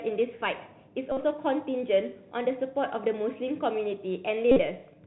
in this fight is also contingent on the support of the Muslim community and leaders